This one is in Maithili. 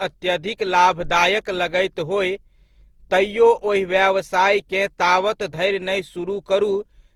अत्यधिक लाभदायक लगैत होय, तैओ ओहि व्यवसायकेँ ताबत धरि नहि सुरुह करू